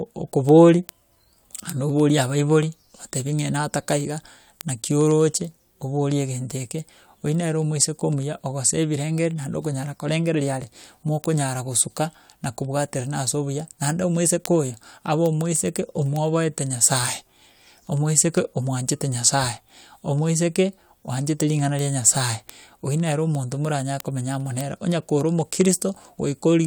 okoboria, aende obori abaibori obatebi ng'a enataka iga, naki oroche oborie egento eke, oywo nere omiseke omuya, ogosee ebirengereri naende okonyora korengeria are, mokonyara gosuka na kobwaterana ase obuya naende omoiseke oyo abe omoiseke omwoboete nyasaye, omoiseke omwanchete nyasaye, omoiseke oanchete ring'ana ria nyasaye, oywo nere omonto moranyare komenya amo nere, onye koro omokristo goika origie